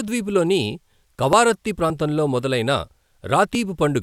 లక్షద్వీప్ లోని కవారత్తీ ప్రాంతంలో మొదలైన రాతీబ్ పండుగ